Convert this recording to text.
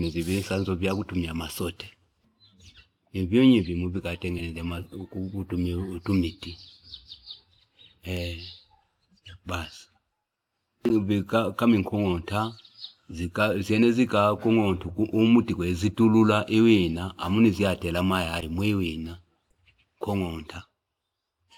vinsanzo vya kutumia amasete ni vyunyi nimwi vikatenegezya kutumi utumiti ee basi kama inkunta zikakong'onta imita kwene izitulula wina amuno izyatele amayi umwi wina amuno izyatele amayi umwi wina nkung'unta